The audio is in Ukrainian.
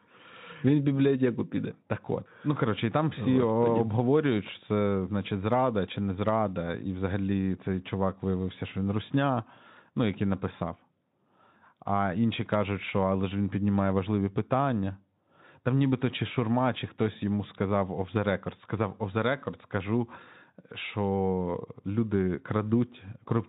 Він в бібліотеку піде. Так от. Ну коротше, і там всі Господи. обговорюють, що це значить зрада чи не зрада. І взагалі цей чувак виявився, що він русня, ну який написав. А інші кажуть, що але ж він піднімає важливі питання. Там нібито чи Шурма, чи хтось йому сказав off the record. Сказав off the record, скажу, що люди крадуть,